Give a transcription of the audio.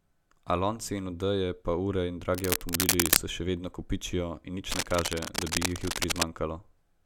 A lonci in odeje pa ure in dragi avtomobili se še vedno kopičijo in nič ne kaže, da bi jih jutri zmanjkalo.